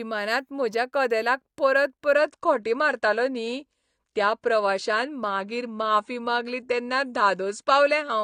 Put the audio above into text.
विमानांत म्हज्या कदेलाक परतपरत खोंटी मारतालो न्ही, त्या प्रवाश्यान मागीर माफी मागली तेन्ना धादोस पावलें हांव.